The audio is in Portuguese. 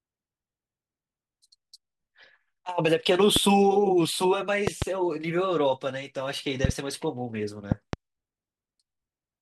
Ah, mas é porque é no sul, o sul é mais é o nível Europa, né? Então acho que aí deve ser mais comum mesmo, né?